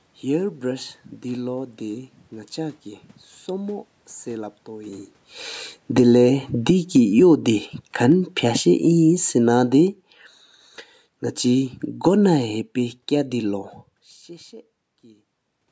ཧེར་བྲུཤ་དེལོ་དེ་ནག་ཆ་སྐར་སོ་མོ་སེ་ལབ་ཏོ་ཨིན། དེ་ལེ་དེ་ཀེ་ཡོ་དེ་ཁ་ཕ་ཤ་ཨིན་སེ་ན་དེ་ནག་ཆེ་གོ་ན་ཧ་ཕེ་ཀ་དེ་ལོ་ཤ་ཤ་ཀེ་ཡོ་ཕ་ཤ་ཨིན།